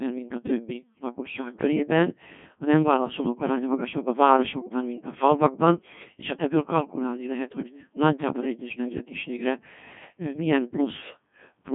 mint a többi lakosság körében, a nem válaszolók aránya magasabb a városokban, mint a falvakban, és hát ebből kalkulálni lehet, hogy nagyjából egyes nemzetiségre eh, milyen plusz